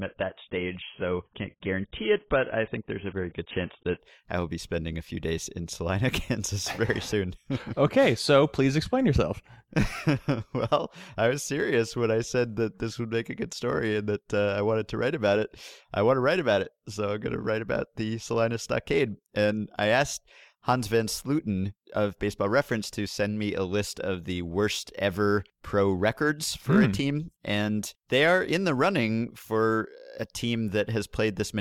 at that stage, so can't guarantee it, but I think there's a very good chance that I will be spending a few days in Salina, Kansas very soon. okay, so please explain yourself. well, I was serious when I said that this would make a good story and that uh, I wanted to write about it. I want to write about it, so I'm going to write about the Salina Stockade. And I asked Hans Van Slooten of Baseball Reference to send me a list of the worst ever pro records for a hmm. team. And they are in the running for a team that has played this